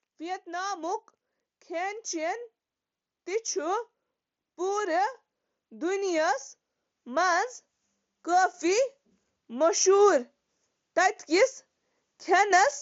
ویتنامی کھین چِھ تازٕ، صحت مند تہٕ ہلکہٕ، یمچ خصوصیت چِھ فو ,تلفظ, اکھ خوشبودار توٚملہٕ نوڈل سوپ، یُس ویتنامُک